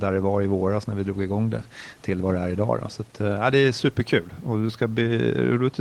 där det var i våras när vi drog igång det till vad det är idag. Då. Så att, äh, det är superkul och det ska bli roligt